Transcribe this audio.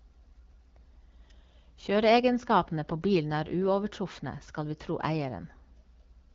Kjøreegenskapene på bilen er uovertrufne, skal vi tro eieren.